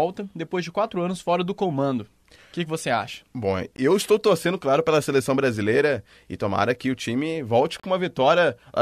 volta depois de quatro anos fora do comando. O que, que, você acha? Bom, eu estou torcendo, claro, pela seleção brasileira e tomara que o time volte com uma vitória lá